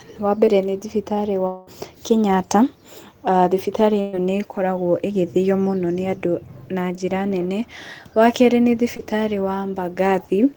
wambere nĩ thibitarĩ Kenyatta, thibitarĩ ĩno nĩ ĩkoragwo ĩgĩthio mũno nĩ andũ na njĩra nene, wa kerĩ nĩ thibitarĩ wa Mbagathi,